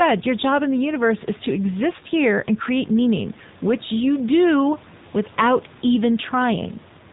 said, your job in the universe is to exist here and create meaning, which you do without even trying.